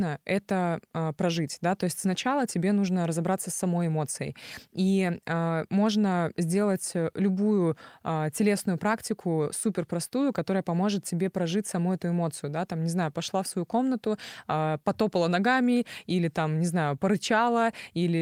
это прожить, да, то есть сначала тебе нужно разобраться с самой эмоцией. И можно сделать любую телесную практику супер простую, которая поможет тебе прожить саму эту эмоцию, да, там, не знаю, пошла в свою комнату, а, потопала ногами или там, не знаю, порычала